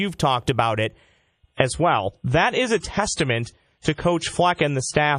you've talked about it as well. That is a testament to Coach Fleck and the staff